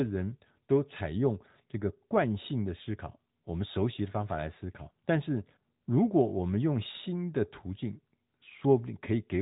人都采用这个惯性的思考，我们熟悉的方法来思考。但是如果我们用新的途径，说不定可以给